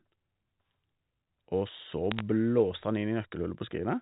Og så blåste han inn i nøkkelhullet på skrinet.